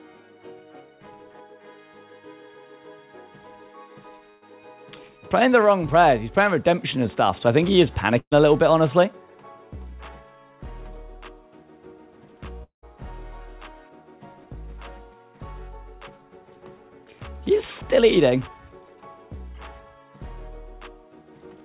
Praying the wrong prayers. He's praying redemption and stuff, so I think he is panicking a little bit, honestly. He's still eating.